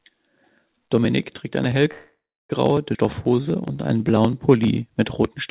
Dominik trägt eine hellgraue dünne Stoffhose und einen blauen Pulli mit roten